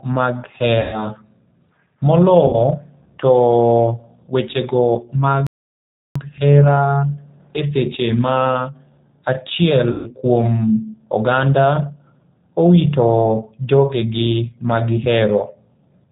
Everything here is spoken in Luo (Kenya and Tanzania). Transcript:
mag hera. Molo to wechego mag hera e seche ma achiel kuom oganda owito jogegi magihero.